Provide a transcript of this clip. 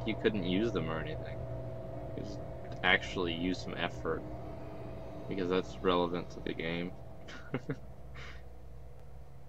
you couldn't use them or anything. You just actually use some effort. Because that's relevant to the game.